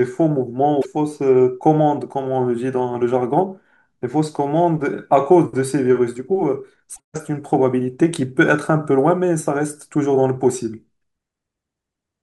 faux mouvements, fausses euh, commandes, comme on le dit dans le jargon, des fausses commandes à cause de ces virus. Du coup, euh, ça reste une probabilité qui peut être un peu loin, mais ça reste toujours dans le possible.